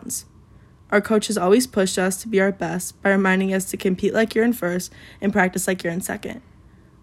downs. Our coach has always pushed us to be our best by reminding us to compete like you're in first and practice like you're in second.